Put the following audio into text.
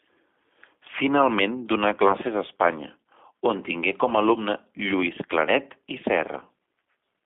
Finalment donà classes a Espanya, on tingué com a alumne Lluís Claret i Serra.